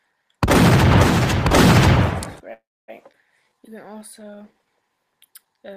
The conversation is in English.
Right. You can also